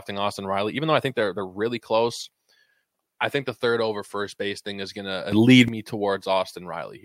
Austin Riley, even though I think they're, they're really close. I think the third over first base thing is going to uh, lead me towards Austin Riley